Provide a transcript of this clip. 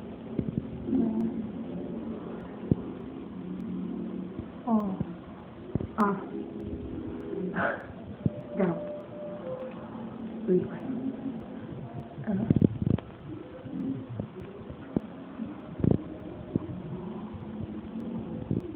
oh. Ah. Replay.